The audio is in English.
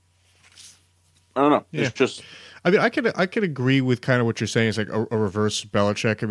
I don't know. Yeah. It's just. I mean, I could I could agree with kind of what you're saying. It's like a, a, reverse Belichick. I